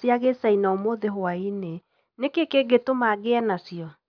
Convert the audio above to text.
cia kĩ Chaina ũmũthĩ hwaĩinĩ. Nĩ kĩĩ kĩngĩtũma ngĩe nacio?